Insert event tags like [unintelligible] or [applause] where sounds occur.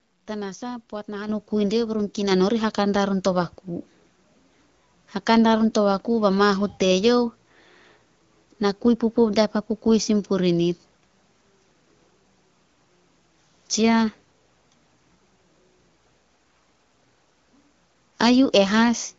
Tanasah poat nahanu kui dieyouh be run kinan dieyouh, haka darun to baku. Haka darun to baku ba mahut teyouh, na kui pupup dia papu kui sin puri nit. [unintelligible] Tseah. [unintelligible] A yu eh as,